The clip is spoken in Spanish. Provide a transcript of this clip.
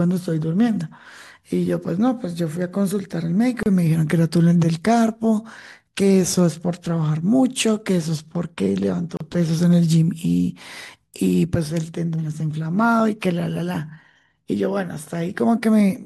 cuando estoy durmiendo. Y yo, pues no, pues yo fui a consultar al médico y me dijeron que era túnel del carpo, que eso es por trabajar mucho, que eso es porque levanto pesos en el gym y, y pues el tendón está inflamado y que la, la, la. Y yo, bueno, hasta ahí como que me,